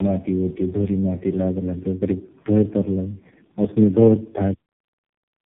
माटिओटी धुरिमाटी लागल हतई ओकरेके धोए परलई । ओसने धोधाके